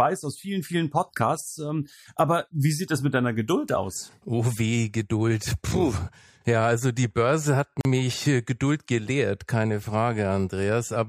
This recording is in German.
weiß aus vielen, vielen Podcasts. Ähm, aber wie sieht das mit deiner Geduld aus? Oh weh, Geduld. Puh. Ja, also die Börse hat mich äh, Geduld gelehrt, keine Frage, Andreas.